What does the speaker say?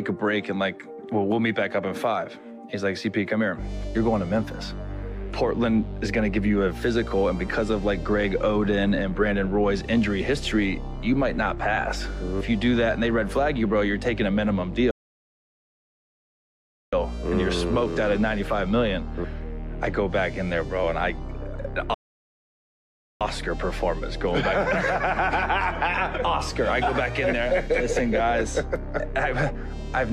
a break and like, well, we'll meet back up in five. He's like, CP, come here. You're going to Memphis. Portland is going to give you a physical, and because of like Greg Oden and Brandon Roy's injury history, you might not pass. If you do that and they red flag you, bro, you're taking a minimum deal and you're smoked out at 95 million. I go back in there, bro, and I Oscar performance going back. Oscar, I go back in there. Listen, guys, I've, I've